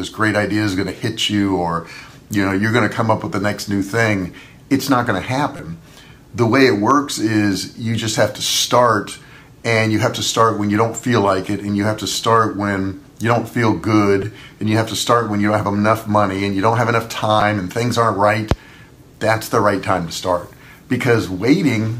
this great idea is going to hit you, or you know you're going to come up with the next new thing. It's not going to happen. The way it works is you just have to start and you have to start when you don't feel like it and you have to start when you don't feel good and you have to start when you don't have enough money and you don't have enough time and things aren't right that's the right time to start because waiting